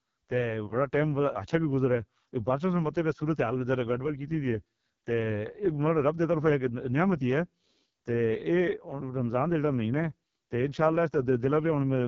وڈا ٹائم چنگا وی گزرا، صورت دے گڑبڑ کیندی سی دی دے رب اک نیک انصاف کرن والا اے، دے ایہ رمضان سی، ادھر مہینے تے